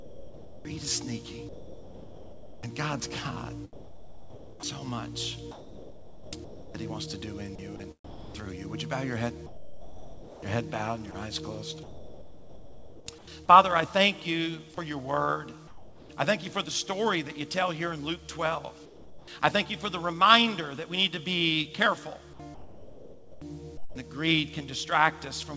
Greed is sneaky. And God's got so much that He wants to do in you and through you. Would you bow your head? Your head bowed and your eyes closed. Father, I thank you for your word. I thank you for the story that you tell here in Luke 12. I thank you for the reminder that we need to be careful. the greed can distract us from